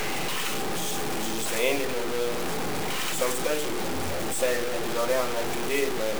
It's just the ending of uh, something special. I'm sad it had to go down like it did, but